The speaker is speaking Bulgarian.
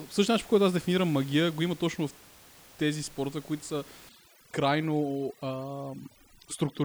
начин, по който аз дефинирам магия, го има точно в тези спорта, които са крайно а, структурирани